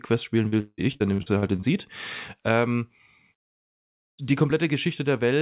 Quest spielen willst wie ich, dann nimmst du halt den Seed. Ähm, die komplette Geschichte der Welt